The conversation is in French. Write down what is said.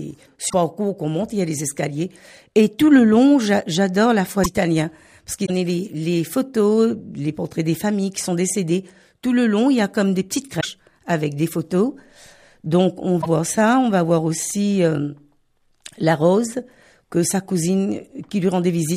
est sur parcours qu'on monte, il y a les escaliers. Et tout le long, j'adore la foi Italiens parce qu'ils emmenaient les, les photos, les portraits des familles qui sont décédées. Tout le long, il y a comme des petites crèches avec des photos. Donc on va voir ça, on va voir aussi... Euh, la rose que sa cousine qui lui rendait visite